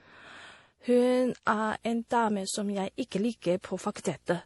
Hun er en dame som jeg ikke liker på fakultetet.